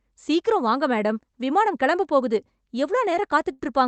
சீக்கிரம் வாங்க மேடம், விமானம் கெளம்பப் போகுது... எவ்ளோ நேரம் காத்துட்டு